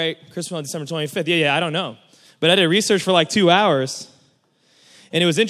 Christmas on December 25th? Yeah, yeah, I don't know. But I did research for like two hours. And it was